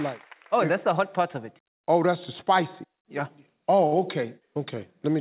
like? Oh, that's the hot part of it. Oh, that's the spicy. Yeah. Oh, okay. Okay. Let me